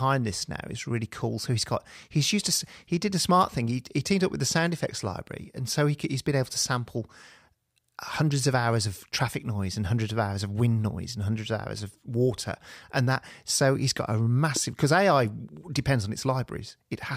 behind this now is really cool. So he's got he's used to he did a smart thing. He he teamed up with the sound effects library, and so he he's been able to sample hundreds of hours of traffic noise and hundreds of hours of wind noise and hundreds of hours of water and that so he's got a massive because ai depends on its libraries it has